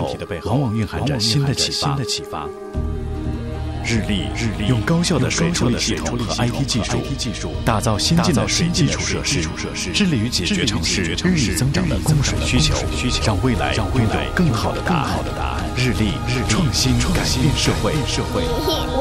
题的背后，往往蕴含着新的启发。日历用高效的水处理系统和 IT 技术，打造先进的水基础设施，致力于解决城市日益增长的供水需求，让未来拥有更好的答案。日历创新，改变社会。你